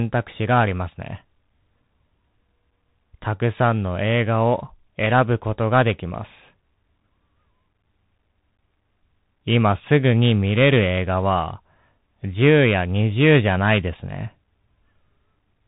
択肢がありますね。たくさんの映画を選ぶことができます。今すぐに見れる映画は10や20じゃないですね。